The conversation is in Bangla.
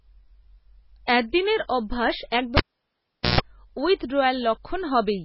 অ্যাদ্দিনের অভ্যাস একদম উইথড্রয়াল লক্ষণ হবেই